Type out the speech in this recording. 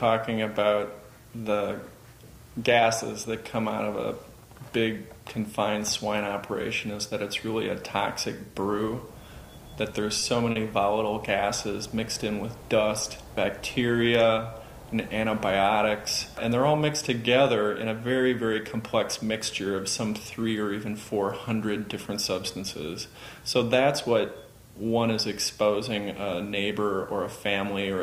talking about the gases that come out of a big confined swine operation is that it's really a toxic brew that there's so many volatile gases mixed in with dust, bacteria, and antibiotics, and they're all mixed together in a very, very complex mixture of some three or even 400 different substances. So that's what one is exposing a neighbor or a family or